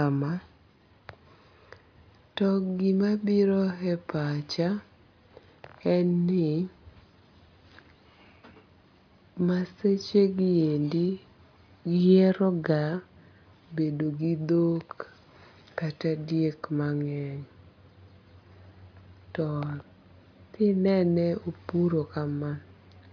kama to gima biro e pacha en ni Maseche giendi gihero ga bedo gi dhok kata diek mang'eny. To kinene opuro kama